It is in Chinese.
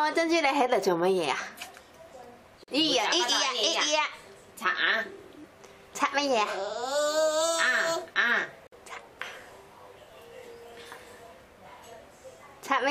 珍珠你喺度做乜嘢啊？咦呀咿呀咿呀，擦啊！擦乜嘢？啊啊。擦擦乜